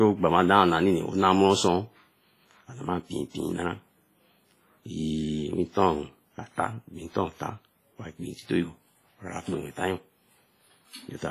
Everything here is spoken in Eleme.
So gbama dan nani ni nna mo osuun ma nama mpee mpee nah till nton atar, bin ton tar ntito nka kpenwe, dare okpento